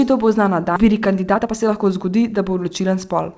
bo znana izbiri kandidata pa se lahko zgodi, da bo odločilen spol.